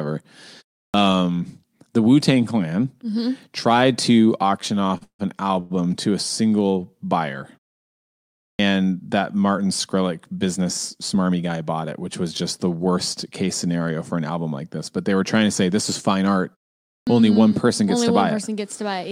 whatever. Um, the Wu Tang Clan mm-hmm. tried to auction off an album to a single buyer. And that Martin Shkreli business smarmy guy bought it, which was just the worst case scenario for an album like this. But they were trying to say this is fine art. Mm-hmm. Only one person gets Only to buy it. Only one person gets to buy it.